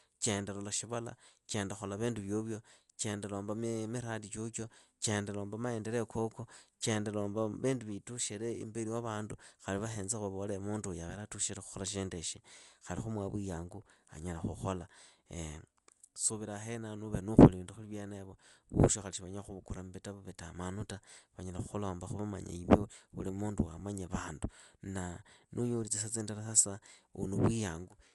chenda lola shivala. chenda lomba mirati chyochyo, chenda lomba maendeleo koko. chenda lomba vindu vitukhi imbeli wa vandu. khali vahenzakhu vavole munduyu atukhile khola shinduishi khali khumuha vuyangu anyala khola. Suvira henaho nuukholi vindu khuli vyenevo vosho shi vanyala khuvukula mbitapu vitamanu ta, vanyala khulomba manya ive uli mundu wamanya vandu. Na nuunyoli tsisa tsindala sasa uli na vuyangu.